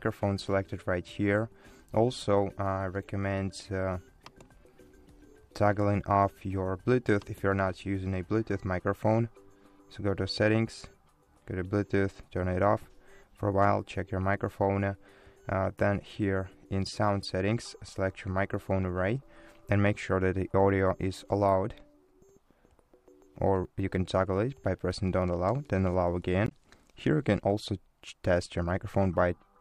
microphone selected right here also I uh, recommend uh, toggling off your Bluetooth if you're not using a Bluetooth microphone so go to settings go to Bluetooth turn it off for a while check your microphone uh, then here in sound settings select your microphone array and make sure that the audio is allowed or you can toggle it by pressing don't allow then allow again here you can also test your microphone by